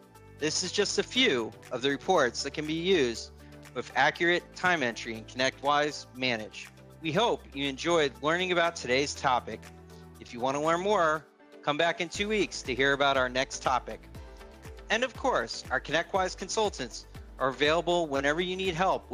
This is just a few of the reports that can be used with accurate time entry in ConnectWise Manage. We hope you enjoyed learning about today's topic. If you want to learn more, come back in two weeks to hear about our next topic. And of course, our ConnectWise consultants are available whenever you need help